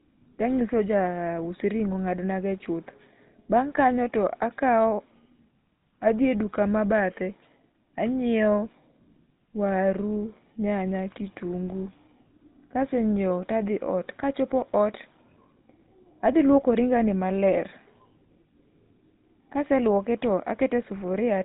tanyiso ja us ring'o ong'ad nago chuth. Bang' kanyo to akao, adhi e duka mabadhe, anyiewo waru, nyanya, kitungu. Kasenyiewo tadhi ot, kachopo ot, adhi lwoko ringa ni maler. Kaselwoke to akete e sufuria